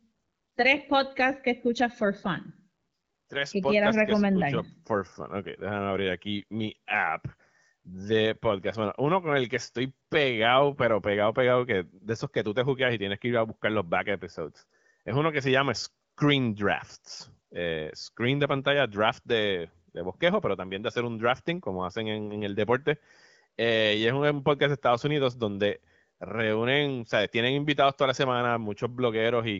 tres podcasts que escuchas for fun? Tres podcasts Que escucho for fun. Ok, déjame abrir aquí mi app de podcast. Bueno, uno con el que estoy pegado, pero pegado, pegado, que de esos que tú te juqueas y tienes que ir a buscar los back episodes. Es uno que se llama Screen Drafts. Eh, screen de pantalla, draft de, de, bosquejo, pero también de hacer un drafting, como hacen en, el deporte. Eh, y es un podcast de Estados Unidos donde reúnen, o sea, tienen invitados toda la semana, muchos blogueros y